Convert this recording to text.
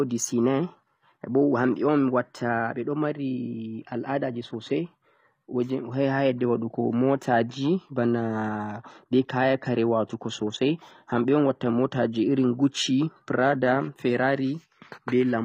desine, bo hamɓe un watta, ɓe ɗo mari al'adaji sosai, ha yedde waɗugo motaji bana be kaya watugo sosai, hamɓe un watta irin motaji gucci, prada, ferari, be